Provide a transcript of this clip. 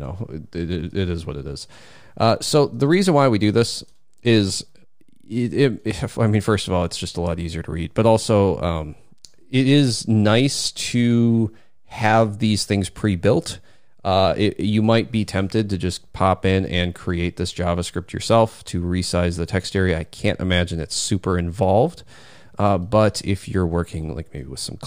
know, it, it, it is what it is. Uh, so the reason why we do this is it, it, I mean, first of all, it's just a lot easier to read, but also um, it is nice to have these things pre-built. Uh, you might be tempted to just pop in and create this JavaScript yourself to resize the text area. I can't imagine it's super involved. Uh, but if you're working like maybe with some